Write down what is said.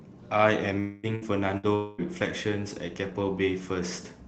I Am meeting Fernando flections At Keppel Bay First